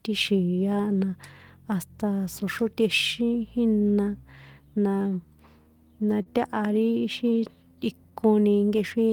ti xi̱a na hasta tsoxrótexín jina na, na táha ri íxin tꞌikoni nkexrín